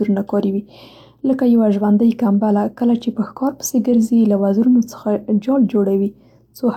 وزرونه کاروي، لکه یوه ژوندۍ کمبله. کله چې په ښکار پسې ګرځي له وزرونو څخه جال جوړوي څو